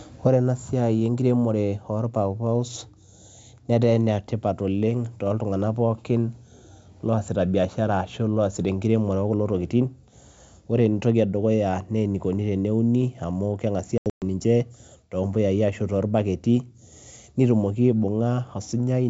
Oree enaa siai enkiremoree oo pawpaw netaa ene tipat oleng too ilntunganak pookin oositaa biashara oree enedukuya naa enikonii teneuni kengasii aun ninje too mpuyai netumokii